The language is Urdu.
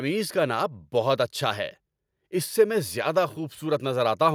قمیص کا ناپ بہت اچھا ہے۔ اس سے میں زیادہ خوبصورت نظر آتا